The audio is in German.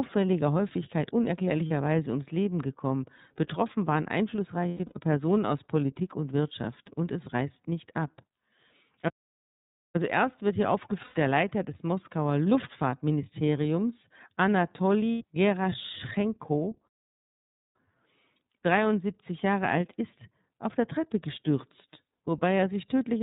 auffälliger Häufigkeit unerklärlicherweise ums Leben gekommen. Betroffen waren einflussreiche Personen aus Politik und Wirtschaft. Und es reißt nicht ab. Also erst wird hier aufgeführt der Leiter des Moskauer Luftfahrtministeriums, Anatoli Geraschenko, 73 Jahre alt, ist auf der Treppe gestürzt, wobei er sich tödliche